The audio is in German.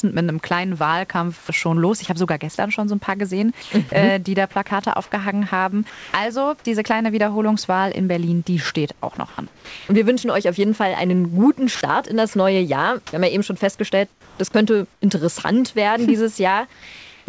mit einem kleinen Wahlkampf schon los. Ich habe sogar gestern schon so ein paar gesehen, mhm. äh, die da Plakate aufgehangen haben. Also diese kleine Wiederholungswahl in Berlin, die steht auch noch an. Und wir wünschen euch auf jeden Fall einen guten Start in das neue Jahr. Wir haben ja eben schon festgestellt, das könnte interessant werden dieses Jahr.